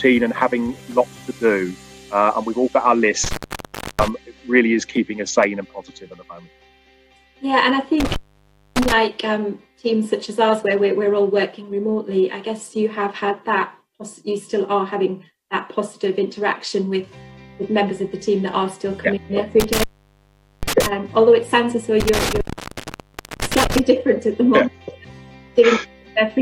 and having lots to do, uh, and we've all got our lists, um, really is keeping us sane and positive at the moment. Yeah, and I think unlike um, teams such as ours where we're, we're, all working remotely, I guess you have had that, you still are having that positive interaction with, with members of the team that are still coming yeah. in every Um, although it sounds as though different at the moment, yeah. doing